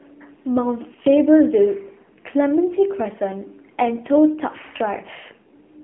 Mount Faber Loop Clementi Crescent and Toh Tuck Drive